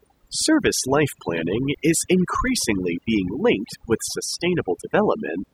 Service life planning is increasingly being linked with sustainable development